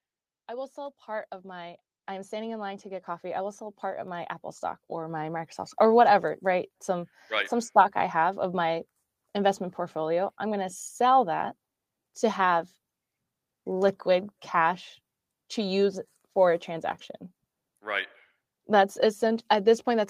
I will sell part of my I'm standing in line to get coffee. I will sell part of my Apple stock or my Microsoft or whatever, right? Some right. some stock I have of my investment portfolio. I'm going to sell that to have liquid cash to use for a transaction. Right. That's essent- at this point, that's